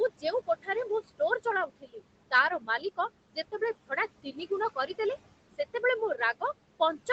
ଯେଉଁ କୋଠାରେ ମୋ ଷ୍ଟୋର୍ ଚଳାଉଥିଲି, ତା'ର ମାଲିକ ଯେତେବେଳେ ଭଡ଼ା ତିନିଗୁଣ କରିଦେଲେ, ସେତେବେଳେ ମୋ ରାଗ